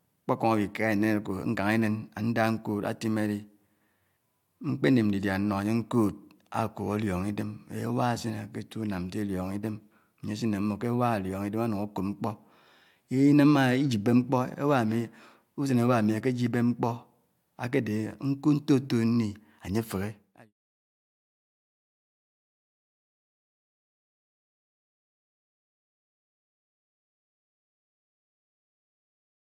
Mkpókòm ábi kaa ènèn ákò, nkáng ènèn ándá nkòd átimmè di, mkpe nim ndidiá nó ányè nkòd ákòb áliòngò idèm, éwà ásinè kè áti unám s’idiòngò idèm ányè sin nè mbò kè éwà álióngò idèm ànuk ákòb mkpò, inámmá yikpè mkpò, éwà ámi, usèn éwà ámi ákèyikpè mkpò àkèdè nkud, ntòtò ndi, ányè fehè, áliòngò, ikpóng, á diòngò idèm ikpòng áfèhè, ami ndi kuto kud mkpò ádè sà nkud ntè áfèhè ámi nlióngò kè ányè ánám idiók mkpò, nkaa nkè chè